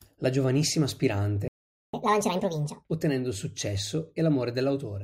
La giovanissima aspirante la lancerà in provincia, ottenendo il successo e l'amore dell'autore.